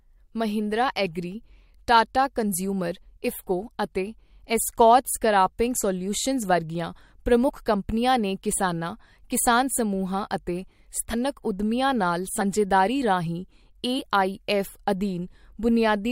Mahindra Agri, Tata Consumer, IFFCO ਅਤੇ Escorts Cropping Solutions ਵਰਗੀਆਂ ਪ੍ਰਮੁੱਖ ਕੰਪਨੀਆਂ ਨੇ ਕਿਸਾਨਾਂ, ਕਿਸਾਨ ਸਮੂਹਾਂ ਅਤੇ ਸਥਾਨਕ ਉੱਦਮੀਆਂ ਨਾਲ ਸਾਂਝੇਦਾਰੀ ਰਾਹੀਂ ਏਆਈਐਫ ਅਧੀਨ ਬੁਨਿਆਦੀ